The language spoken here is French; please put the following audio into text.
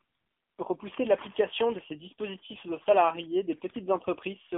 Repousser l’application de ces dispositifs aux salariés des petites entreprises serait